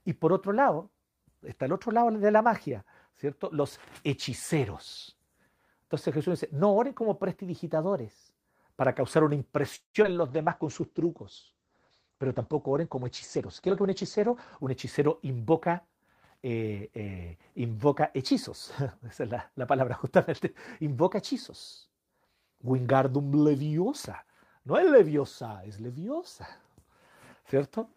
Y por otro lado, está el otro lado de la magia, ¿cierto? Los hechiceros. Entonces Jesús dice, no oren como prestidigitadores para causar una impresión en los demás con sus trucos, pero tampoco oren como hechiceros. ¿Qué es lo que un hechicero? Un hechicero invoca eh, eh, invoca hechizos, esa es la, palabra justamente, invoca hechizos. wingardum leviosa, no es leviosa, es leviosa, ¿cierto?